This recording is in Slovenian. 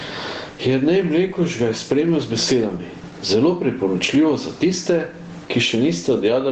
Jernej Mlekuž ga je spremil z besedami: "Zelo priporočljivo za tiste, ki še niste odjadrali